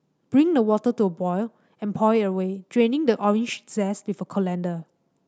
bring the water to a boil and pour it away draining the orange zest with a colander